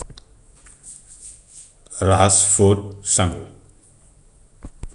raxas, fóot, sangu.